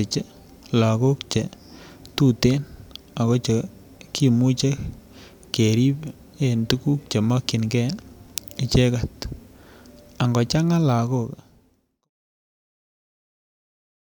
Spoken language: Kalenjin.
lagok chetuten ago chekimuche kerip en tuguk che mokyinge icheget. Angochanga lagok ko manyoru ripset nekararan